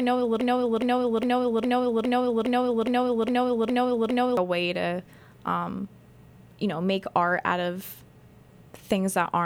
a way to um, you know make art out of things that